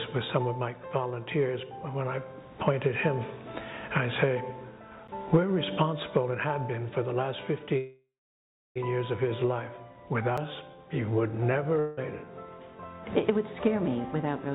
with some of my volunteers when I pointed him. I say, we're responsible and have been for the last 15 years of his life. Without us, he would never made it. It would scare me without